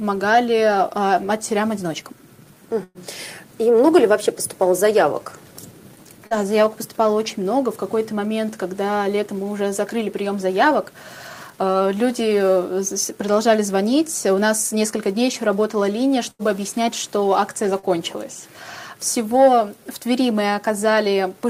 помогали а, матерям-одиночкам. И много ли вообще поступало заявок? Да, заявок поступало очень много. В какой-то момент, когда летом мы уже закрыли прием заявок, а, люди э, продолжали звонить. У нас несколько дней еще работала линия, чтобы объяснять, что акция закончилась. Всего в Твери мы оказали